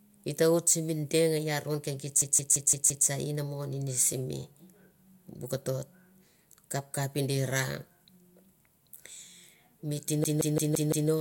i ta oti simi deng i arong ke git san inamon ni simi bu koto kapkapi di ra mi tino